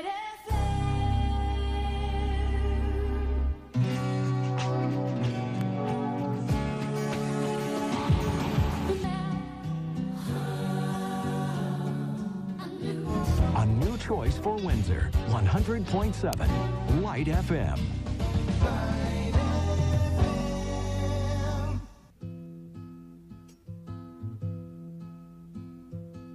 choice for Windsor. 100.7 Lite FM.